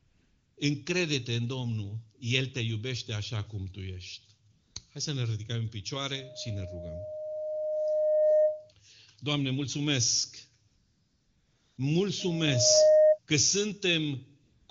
Încredete în Domnul, El te iubește așa cum tu ești. Hai să ne ridicăm în picioare și ne rugăm. Doamne, mulțumesc! Mulțumesc că suntem